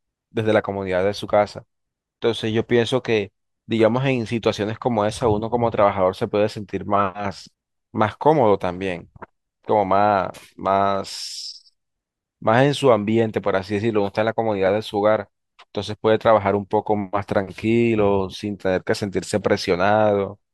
desde la comunidad de su casa. Entonces, yo pienso que, digamos, en situaciones como esa, uno como trabajador se puede sentir más, más cómodo también. como más, más, más en su ambiente, por así decirlo, está en la comodidad de su hogar. Entonces puede trabajar un poco más tranquilo, sin tener que sentirse presionado.